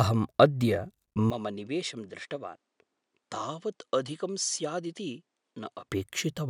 अहं अद्य मम निवेशं दृष्टवान्, तावत् अधिकं स्यादिति न अपेक्षितवान्।